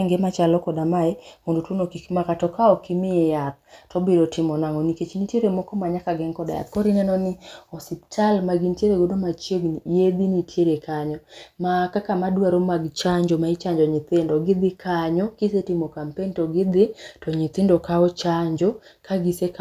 okenge machalo kamae mondo tuo no kik maka to kaok imiye yath to obiro timo nango nikech nitiere moko manyaka geng kod yath. Koro ineno ni osiptal magintiere godo machiegni yedhi nitiere kanyo ma kaka madwaro mag chanjo michanjo nyithindo, gidhi kanyo kisetimo kampen to gidhi to nyithindo kao chanjo, ka gisekao